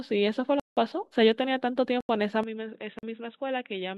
y eso fue lo pasó. O sea, yo tenía tanto tiempo en esa misma, esa misma escuela que ya